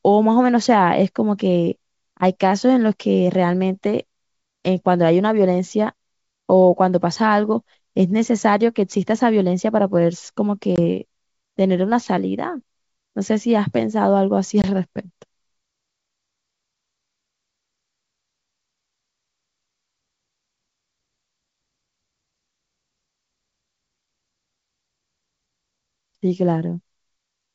o más o menos, o sea, es como que hay casos en los que realmente eh, cuando hay una violencia o cuando pasa algo, es necesario que exista esa violencia para poder s- como que tener una salida. No sé si has pensado algo así al respecto. Sí, claro.